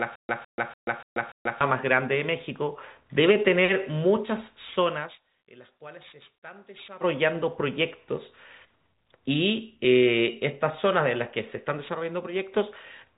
Guadalajara, más grande de México, Debe tener muchas zonas en las cuales se están desarrollando proyectos y eh, estas zonas en las que se están desarrollando proyectos